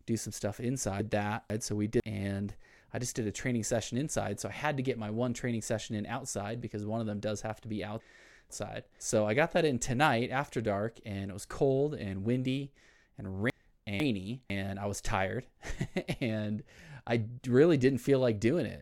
do some stuff inside. So we did that and I just did a training session inside. So I had to get my one training session in outside because one of them does have to be outside. So I got that in tonight after dark, and it was cold and windy and rainy, and I was tired, and I really didn't feel like doing it.